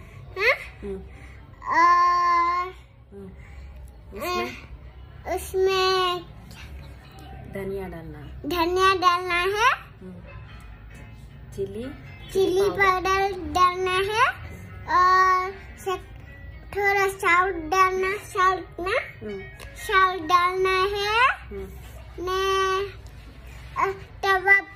और उसमें, उसमें धनिया डालना धनिया डालना है चिली चिली पाउडर डालना है और थोड़ा साल्ट डालना साल्ट ना साल्ट हम्म। डालना है हम्म। मैं तवा